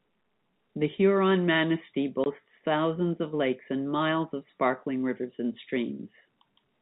The Huron-Manistee boasts thousands of lakes and miles of sparkling rivers and streams.